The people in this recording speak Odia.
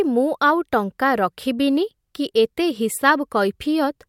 ମୁଁ ଆଉ ଟଙ୍କା ରଖିବିନି କି ଏତେ ହିସାବ୍ କୈଫିୟତ୍